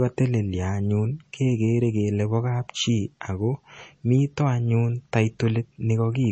katelelio anyun kegere bo kapchi ago mito anyun taitolit nekokikochi